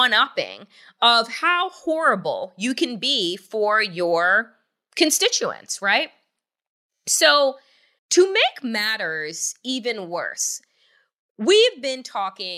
upping of how horrible you can be for your constituents, right? So, to make matters even worse, We've been talking